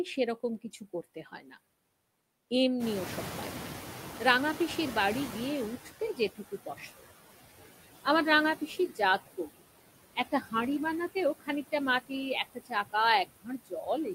সেরকম কিছু করতে হয় না এমনিও সব পাই রাঙাপিসির বাড়ি গিয়ে উঠতে যেটুকু কষ্ট আমার রাঙাপিসির জাত কবি একটা হাঁড়ি বানাতেও খানিকটা মাটি একটা চাকা এক ভাঁড় জল এইসব